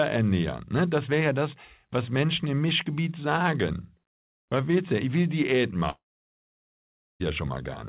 ernähren. Ne? Das wäre ja das, was Menschen im Mischgebiet sagen. Was willst du? Ich will Diät machen. ja schon mal gar